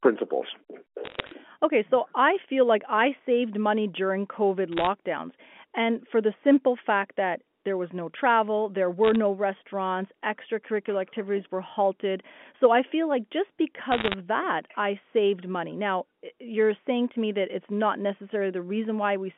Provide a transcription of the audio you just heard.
principles. Okay, so I feel like I saved money during COVID lockdowns. And for the simple fact that there was no travel, there were no restaurants, extracurricular activities were halted. So I feel like just because of that, I saved money. Now, you're saying to me that it's not necessarily the reason why we